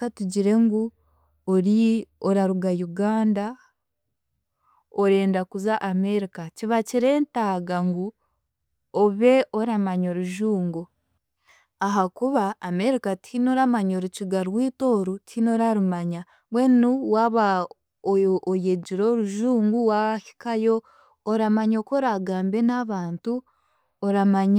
tugire ngu ori- oraruga Uganda, orenda kuza America, kiba kirentaaga ngu obe oramanya Orujungu ahaakuba America tihiine oramanya Orukiga rwitu oru, tihiine orarumanya mbwenu waaba oyo- oyegire Orujungu, waahikayo oramanya oku oraagambe n'abantu, oramanya